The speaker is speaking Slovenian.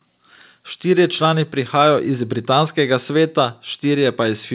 Štirje člani prihajajo iz britanskega sveta, štirje pa iz